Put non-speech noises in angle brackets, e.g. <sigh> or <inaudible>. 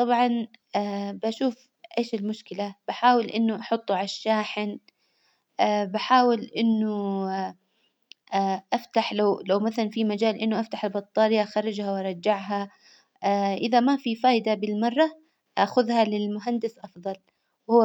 طبعا <hesitation> بشوف إيش المشكلة? بحاول إنه أحطه عالشاحن <hesitation> بحاول إنه <hesitation> أفتح لو- لو مثلا في مجال إنه أفتح البطارية أخرجها وأرجعها <hesitation> إذا ما في فايدة بالمرة أخذها للمهندس أفضل وهو